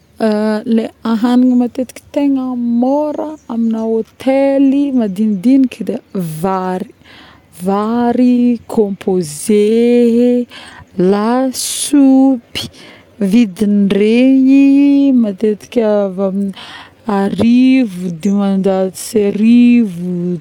Le ahagniny matetika tegna môra amina hotely madignidigniky de vary, vary, composé, lasopy, vidigny regny matetika˂noise˃ arivo, dimanjato sy arivo,